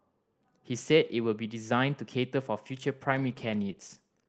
he said it will be designed to cater for future primary care needs